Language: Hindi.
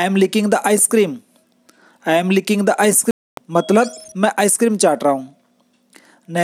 M licking the ice cream I am licking the ice cream मतलब मैं आइसक्रीम चाट रहा हूँ